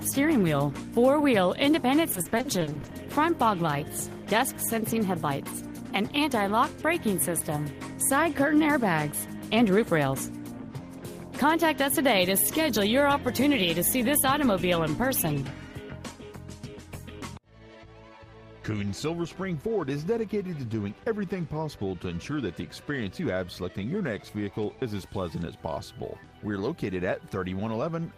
steering wheel, four-wheel independent suspension, front fog lights, dusk sensing headlights, an anti-lock braking system, side curtain airbags, and roof rails. Contact us today to schedule your opportunity to see this automobile in person. Koons Silver Spring Ford is dedicated to doing everything possible to ensure that the experience you have selecting your next vehicle is as pleasant as possible. We're located at 3111